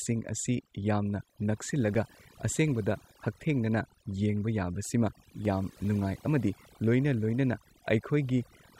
ꯑꯁꯤ ꯌꯥꯝꯅ ꯅꯛꯁꯤꯜꯂꯒ ꯑꯁꯦꯡꯕꯗ ꯍꯛꯊꯦꯡꯅꯅ ꯌꯦꯡꯕ ꯌꯥꯕ ꯁꯤꯃ ꯌꯥꯝ ꯅꯨꯡꯉꯥꯏ ꯑꯃꯗꯤ ꯂꯣꯏꯅ ꯂꯣꯏꯅꯅ ꯑꯩꯈꯣꯏꯒꯤ